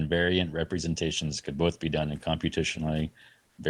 invariant representations could both be done in a computationally